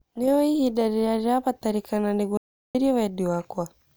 ni ūwi ihida rirīa rīrabatarīkana nīguo hingirio wendi wakwa